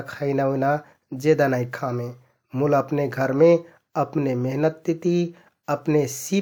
खैना उइना जेदा नाइ खामें मुल अपने घरमे, अपने मेहनततिति, अपने